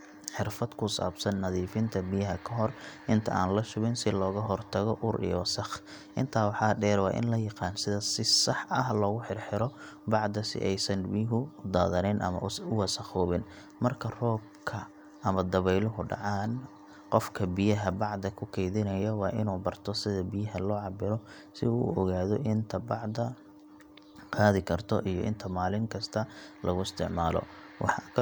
xirfad ku saabsan nadiifinta biyaha kahor inta aan la shubin si looga hortago ur iyo wasakh. Intaa waxaa dheer, waa in la yaqaan sida si sax ah loogu xirxiro bacda si aysan biyuhu u daadanin ama u wasakhoobin marka roobka ama dabayluhu dhacaan. Qofka biyaha bacda ku kaydinaya waa inuu barto sida biyaha loo cabbiro si uu u ogaado inta bacdu qaadi karto iyo inta maalin kasta laga isticmaalo. Waxaa